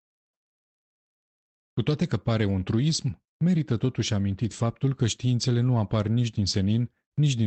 Cu toate că pare un truism, merită totuși amintit faptul că științele nu apar nici din senin, nici din